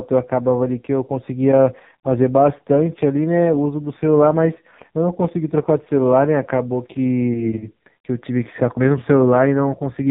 eu acabava ali que eu conseguia fazer bastante ali, né, uso do celular, mas eu não consegui trocar de celular, né, acabou que que eu tive que ficar com o mesmo celular e não consegui